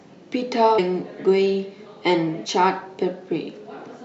Pita Makchang Gui and Chaat Papri